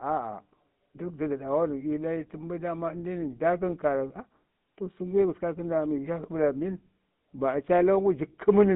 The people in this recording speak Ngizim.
a'a daguda nən ii laayi tən bai əndai nən daa kəmu kaarak to sən gu ye kaakə ndaawa mi gəshak shi bəlan bin, ba aci aa lawan gu ji rrəmi